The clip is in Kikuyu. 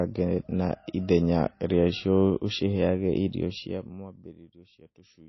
na ithenya rĩacio ũciheage irio cia mwambĩrĩrio cia tũcui.